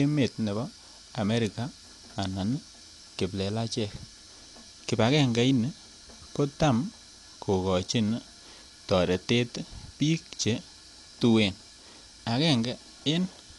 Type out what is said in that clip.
emet nebo america anan kiplelachek, kibagenge ini kotam kogochin toretet biik che tuen, angenge en